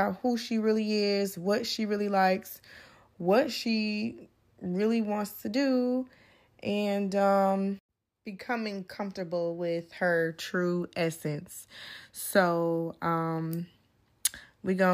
out who she really is, what she really likes, what she really wants to do, and um, becoming comfortable with her true essence. So, um, we're going